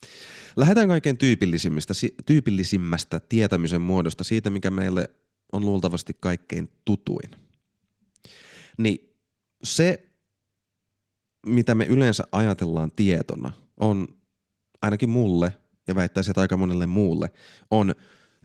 Lähdetään kaikkein tyypillisimmästä, tyypillisimmästä tietämisen muodosta siitä, mikä meille on luultavasti kaikkein tutuin. Niin se, mitä me yleensä ajatellaan tietona, on ainakin mulle ja väittäisin, että aika monelle muulle, on